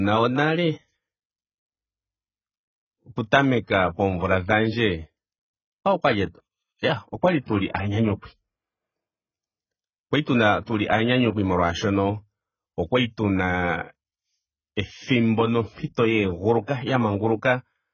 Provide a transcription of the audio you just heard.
wonale okutameka poomvula dhandje okwali tuli aanyanyukwi. Kwali tuna tuli aanyanyukwi molwaashono okwali tuna ethimbo nompito yeeguluka. ya manguluka.